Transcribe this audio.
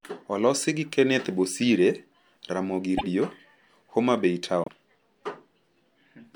Olosi gi Kenneth Bosire, Ramogi Redio, Homa Bay Town